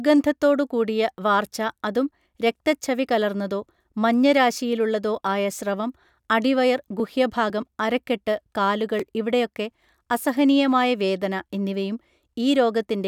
ദുർഗന്ധത്തോടുകൂടിയ വാർച്ച അതും രക്തച്ഛവി കലർന്നതോ മഞ്ഞരാശിയിലുള്ളതോ ആയ സ്രവം അടിവയർ ഗുഹ്യഭാഗം അരക്കെട്ട് കാലുകൾ ഇവിടെയൊക്കെ അസഹനീയമായ വേദന എന്നിവയും ഈ രോഗത്തിൻറെ